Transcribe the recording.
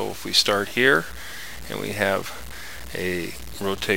if we start here and we have a rotate